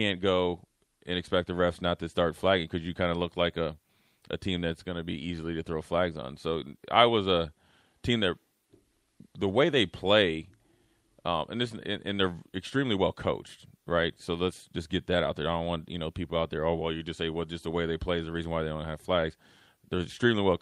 can't go and expect the refs not to start flagging because you kind of look like a a team that's going to be easily to throw flags on. So I was a team that the way they play, um, and this and, and they're extremely well coached right? So let's just get that out there. I don't want you know people out there. Oh well, you just say well, just the way they play is the reason why they don't have flags. They're extremely well